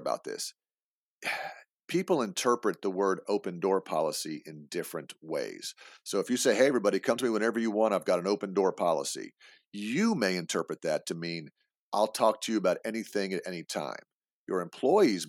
about this people interpret the word open door policy in different ways. So if you say, hey, everybody, come to me whenever you want, I've got an open door policy, you may interpret that to mean, I'll talk to you about anything at any time. Your employees